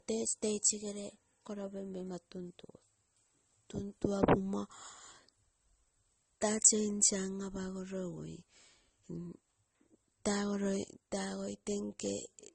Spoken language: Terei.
tee stage gere, koro pim pimo tuntugui taa change an apagorogui, tago itenke